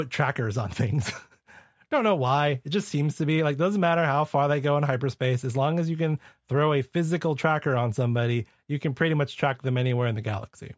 put trackers on things. Don't know why. It just seems to be like doesn't matter how far they go in hyperspace, as long as you can throw a physical tracker on somebody, you can pretty much track them anywhere in the galaxy.